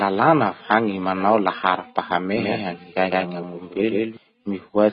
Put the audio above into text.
lalàna va gny manao laharampahameha gny fiaigna gn'olombelo mihoatsy